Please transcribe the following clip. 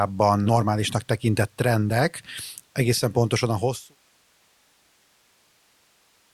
korábban normálisnak tekintett trendek, egészen pontosan a hosszú és a rövid távú lejáratok gyakorlatilag